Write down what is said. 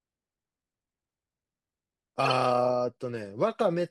あーっとね、ワカメって